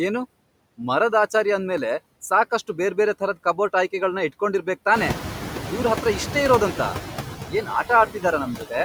ಏನು? ಮರದ್ ಆಚಾರಿ ಅಂದ್ಮೇಲೆ ಸಾಕಷ್ಟು ಬೇರ್ಬೇರೆ ಥರದ್ ಕಬೋರ್ಡ್ ಆಯ್ಕೆಗಳ್ನ ಇಟ್ಕೊಂಡಿರ್ಬೇಕ್ ತಾನೇ! ಇವ್ರ್ ಹತ್ರ ಇಷ್ಟೇ ಇರೋದಂತಾ? ಏನ್ ಆಟ ಆಡ್ತಿದಾರಾ ನಮ್ಜೊತೆ?